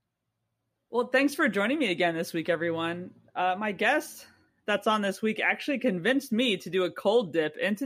Well, thanks for joining me again this week, everyone. Uh, my guest that's on this week actually convinced me to do a cold dip into